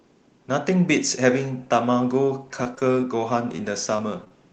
Nothing Beats having Tamago Kake Gohan in The Summer